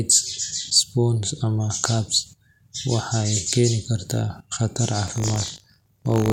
spoons ama cups waxay keeni kartaa khatar caafimaad oo